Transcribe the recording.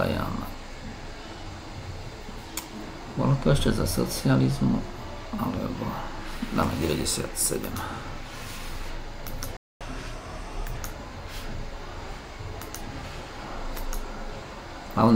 Diana bolo to ešte za socializmu alebo dáme 97 Hlavné